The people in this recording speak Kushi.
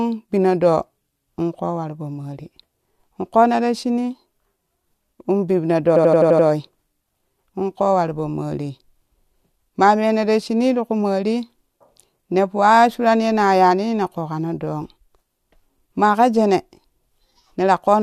nong binodee in ko war poo mori in ƙona ra shuunii in bibno doi in koo war poo moorii ma mena ra shuni tiku morii ne tuwa ya shuran yena yani ne ƙokano doong maa ƙa tene nera kona